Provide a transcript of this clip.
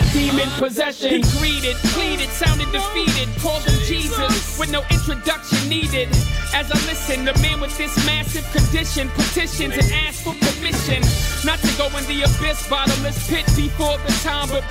demon possession. He greeted, pleaded, sounded defeated, called him Jesus with no introduction needed. As I listen, the man with this massive condition petitions and asks for permission not to go in the abyss, bottomless pit before the time, but